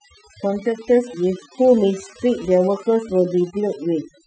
contractors with who mistreat their workers will be dealt with